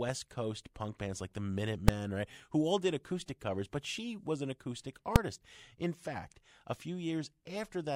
West Coast punk bands like the Minutemen, right, who all did acoustic covers, but she was an acoustic artist. In fact, a few years after that